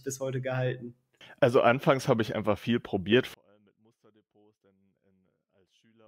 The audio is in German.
bis heute gehalten. Also anfangs habe ich einfach viel probiert, vor allem mit Musterdepots, denn in, als Schüler